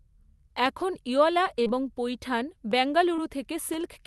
এখন ইওলা এবং পৈঠান বেঙ্গালুরু থেকে সিল্ক